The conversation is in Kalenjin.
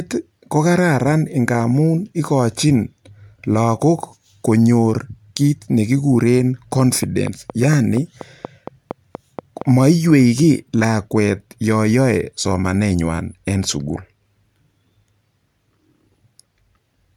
ko kararan ngamu ikochin lakok konyor kiit nekikuren confidence yani maiywei lakwet yo yoe somaneng'wany en sukul.